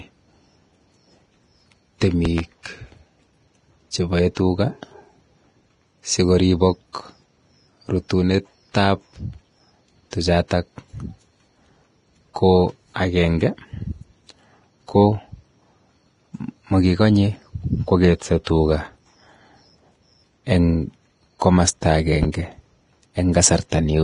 temik cheboe tuga sikoribok rutunetap tuchotok ko akenge ko makikonye kwoketso tuga eng komasta akenge eng kasarta neo.